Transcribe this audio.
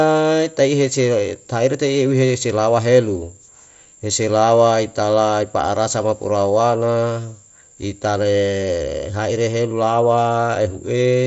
tai hesi roe, taere te'i ehuhe si lawa helu, hese lawa itala ipa'a rasa papuraowana, itare haire helu lawa ehu'e,